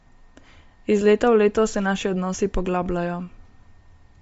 Iz leta v leto se naši odnosi poglabljajo.